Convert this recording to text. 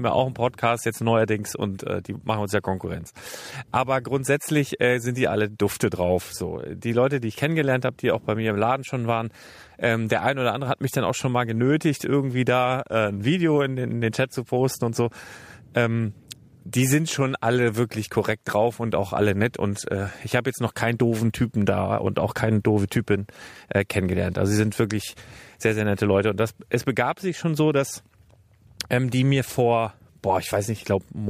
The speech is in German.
haben ja auch einen Podcast jetzt neuerdings und äh, die machen uns ja Konkurrenz. Aber grundsätzlich äh, sind die alle Dufte drauf. So Die Leute, die ich kennengelernt habe, die auch bei mir im Laden schon waren, ähm, der ein oder andere hat mich dann auch schon mal genötigt, irgendwie da äh, ein Video in den, in den Chat zu posten und so. Ähm, die sind schon alle wirklich korrekt drauf und auch alle nett. Und äh, ich habe jetzt noch keinen doofen Typen da und auch keine doofe Typin äh, kennengelernt. Also sie sind wirklich sehr, sehr nette Leute. Und das, es begab sich schon so, dass ähm, die mir vor, boah, ich weiß nicht, ich glaube